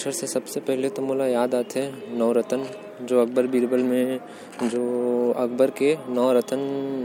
से मोके नवरत्न के याद आथे जो अकबर के रहिन। जेकर में से एक ठो बीरबल रहिस। नौ हर एक संख्या वाला मन म